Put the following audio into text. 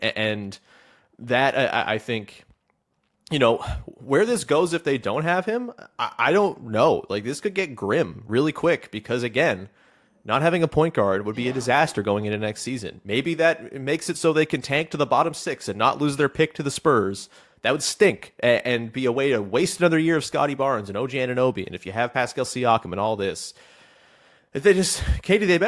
And that, I, I think you know where this goes if they don't have him I, I, don't know like this could get grim really quick because again not having a point guard would be yeah. a disaster going into next season maybe that makes it so they can tank to the bottom six and not lose their pick to the spurs that would stink and, and be a way to waste another year of Scotty Barnes and OG Anunoby. And if you have Pascal Siakam and all this, if they just Katie, they